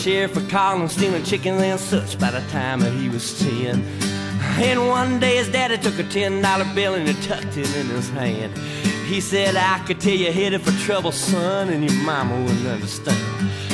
sheriff for calling stealing chickens and such by the time that he was ten. And one day his daddy took a ten dollar bill and he tucked it in his hand. He said, I could tell you hit headed for trouble, son, and your mama wouldn't understand.